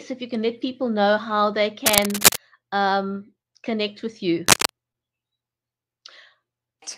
so if you can let people know how they can um, connect with you.